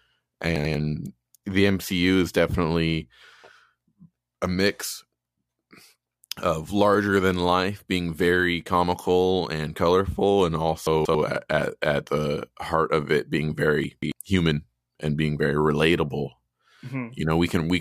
and the mcu is definitely a mix of larger than life being very comical and colorful and also at, at, at the heart of it being very human and being very relatable Mm-hmm. You know, we can we